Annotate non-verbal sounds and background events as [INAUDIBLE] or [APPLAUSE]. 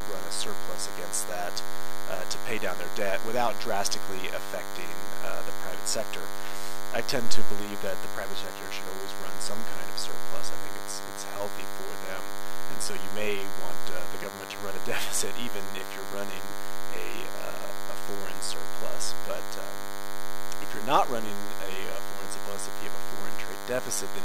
run a surplus against that uh, to pay down their debt without drastically affecting uh, the private sector. I tend to believe that the private sector should always run some kind of surplus. I think it's it's healthy for them, and so you may want uh, the government to run a [LAUGHS] deficit even if you're running a uh, a foreign surplus, but. Um, if you're not running a, a, foreign surplus, if you have a foreign trade deficit, then